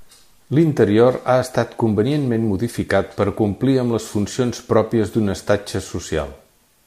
L'interior ha estat convenientment modificat per a complir amb les funcions pròpies d'un estatge social.